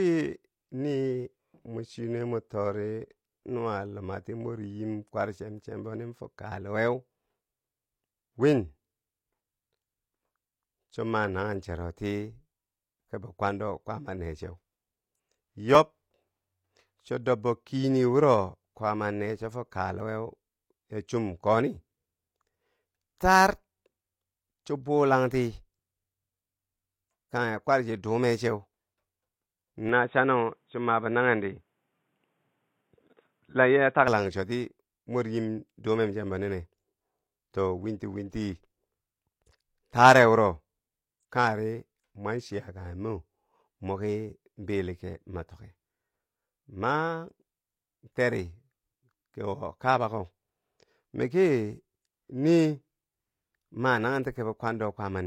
nii mo chi nuwe mo toori nuwa lumati mor yiim kwarche chembonin fo kaleh weu, win, choma nanghen cheroti kibi kwando kwaama nee cheu, yob cho dob kini wuro kwaama nee cho fo kaleh weu achum koni, taar cho bulangti kanghe kwarche dume cheu, na cha no cho ma bo nanghendi, layee a taklang cho ti mor yim dume chembo nine. to winti winti taare wuro kangheri mwan chiya kanghe mo moki bilenkee ma tokke, man teri ki wo kabako, miki nii ma nanghen ti kibi kwando kwaama